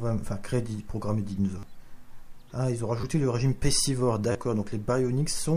va... Enfin, créer des... programmer des dinosaures. Ah, ils ont rajouté le régime piscivore, d'accord. Donc les baryonyx sont